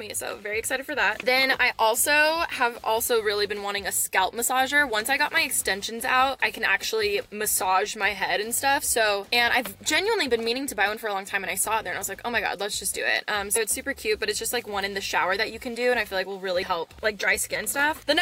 me. So very excited for that. Then I also have also really been wanting a scalp massager. Once I got my extensions out, I can actually massage my head and stuff. So, and I've genuinely been meaning to buy one for a long time and I saw it there and I was like, oh my God, let's just do it. Um, so it's super cute, but it's just like one in the shower that you can do. And I feel like will really help like dry skin and stuff. The